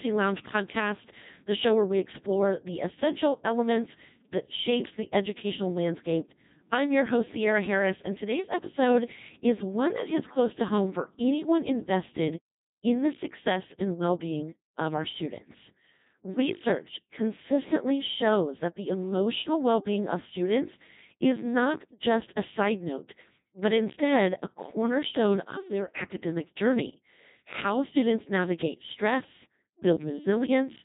Lounge podcast, the show where we explore the essential elements that shapes the educational landscape I'm your host, Sierra Harris, and today's episode is one that hits close to home for anyone invested in the success and well being of our students. Research consistently shows that the emotional well being of students is not just a side note, but instead a cornerstone of their academic journey. How students navigate stress, build resilience,